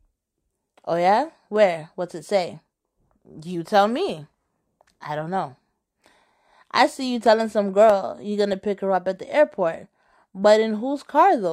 Oh yeah? Where? What's it say? You tell me. I don't know. I see you telling some girl you're gonna pick her up at the airport. But in whose car